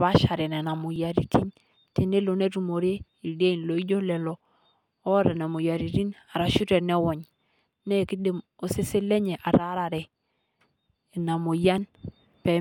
atapaashare nenia moyiaritin teneloo netumoree ldiien loijoo lelo otaa nenia moyiaritin arashu teneony naa keidiim sesen lenye ataarare enia moyian pee